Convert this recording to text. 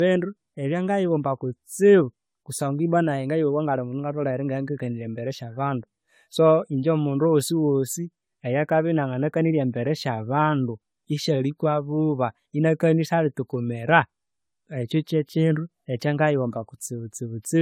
bindu ebya ngayighomba kutsibu kusngwa ibwa nayi ngayowa ngatholere ingabya ngakanirya embere sya bandu banene kutsibu. So ingye omundu wosiwosi oyukabya iniangankanirya embere sybandu banene kutsibu isyalikwa obuba iniakania isylithukumira, ekyo kye kindu ekyangayighomba kitsibutsibu